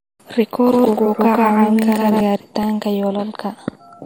Rikoorku wuxuu kaa caawin karaa gaaritaanka yoolalka.